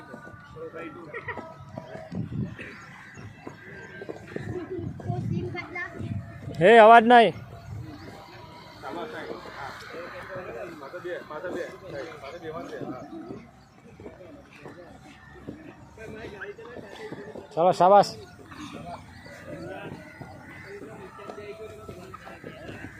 हे आवाज नहीं चलो शाबाश